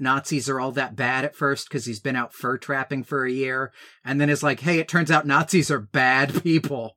Nazis are all that bad at first because he's been out fur trapping for a year and then is like, hey, it turns out Nazis are bad people